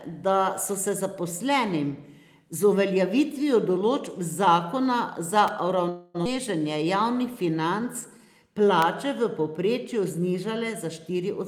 da so se zaposlenim z uveljavitvijo določb zakona za uravnoteženje javnih financ plače v povprečju znižale za štiri